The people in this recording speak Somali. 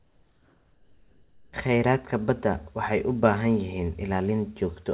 Khayraadka badda waxay u baahan yihiin ilaalin joogto